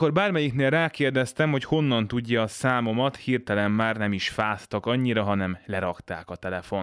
bármelyiknél rákérdeztem, hogy honnan tudja a számomat, hirtelen már nem is fáztak annyira, hanem lerakták a telefont.